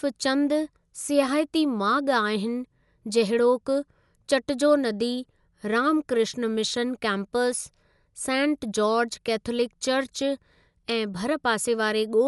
चंद सियाहती माॻु आहिनि जहिड़ोकि चटजो नदी Ramakrishna mission campus, saint George Catholic church ऐं भरि पासे वारे